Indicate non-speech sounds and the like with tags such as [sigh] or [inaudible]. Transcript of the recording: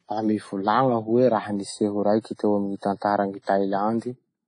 [noise] Mba mivolagna hoe raha-niseho raiky teo amy gny tantaran'i Tailandy? [noise]